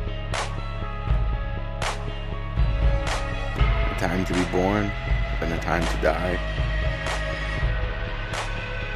time to be born and a time to die.